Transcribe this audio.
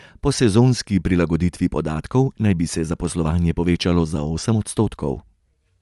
Po sezonski prilagoditvi podatkov naj bi se zaposlovanje povečalo za osem odstotkov.